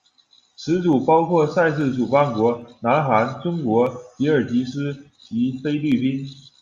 此组包括赛事主办国南韩、中国、吉尔吉斯及菲律宾。